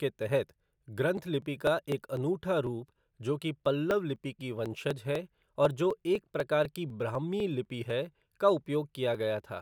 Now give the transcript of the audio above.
के तहत, ग्रंथ लिपि का एक अनूठा रूप, जो कि पल्लव लिपि की वंशज है और जो एक प्रकार की ब्राह्मी लिपि है, का उपयोग किया गया था।